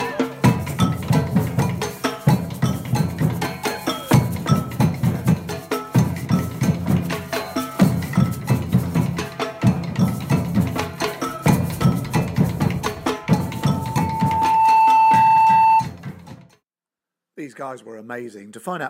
These guys were amazing. To find out